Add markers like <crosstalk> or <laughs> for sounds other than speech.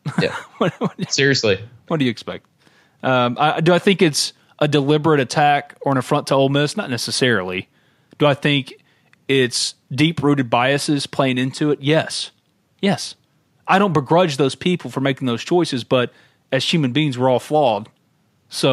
Yeah. <laughs> what, what, Seriously. What do you expect? Um, I, do I think it's a deliberate attack or an affront to Ole Miss? Not necessarily. Do I think it's deep rooted biases playing into it? Yes. Yes. I don't begrudge those people for making those choices, but as human beings, we're all flawed.